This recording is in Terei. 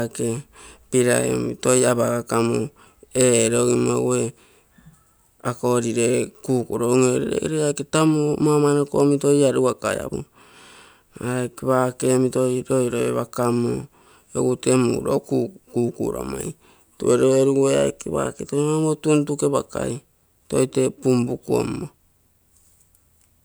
paake pilai omi toi apagakomo erogimo egu ee nne holiday kukuropogin. Holiday ee aike puakemi toi loiloipakamo toi angarukai apo, nagai ee aike paakemi toi loiloipakamo egu tee muuro kukuremoing. Twelve erugu ee paake toi maumoriro tuketuke pakai, toi tee punpulu-ommo